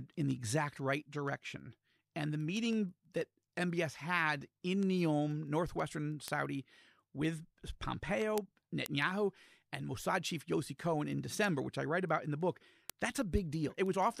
in the exact right direction. And the meeting that MBS had in Neom, northwestern Saudi, with Pompeo, Netanyahu, and Mossad chief Yossi Cohen in December, which I write about in the book, that's a big deal. It was off the